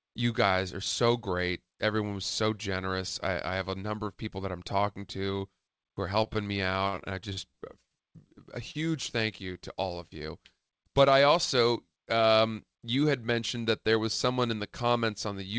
you guys are so great. Everyone was so generous. I, I have a number of people that I'm talking to who are helping me out, and I just a huge thank you to all of you. But I also um, you had mentioned that there was someone in the comments on the